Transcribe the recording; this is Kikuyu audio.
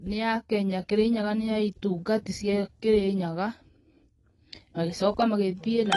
ya Kĩrĩnyaga itungati cia Kĩrĩnyaga na magĩcoka magĩthiĩ